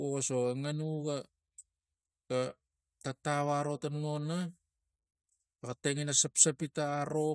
vo ga so ga nganu ga tatau aro ta nona ga tengina sapsapit aro